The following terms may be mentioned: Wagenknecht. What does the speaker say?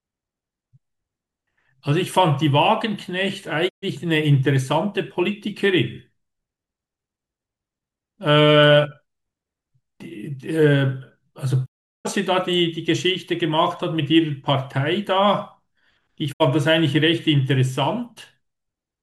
also ich fand die Wagenknecht eigentlich eine interessante Politikerin. Äh, die, die, äh, also sie da die, die Geschichte gemacht hat mit ihrer Partei da, ich fand das eigentlich recht interessant,